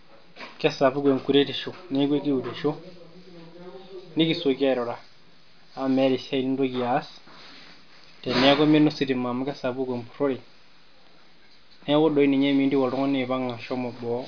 kesapuk enkuretisho nikisioki airura amu meeta esiai nintoki aas teneeku eimina ositima amu kesapuku empurrore neaku toi ninye miintiu oltung'ani aipang'a ashomo boo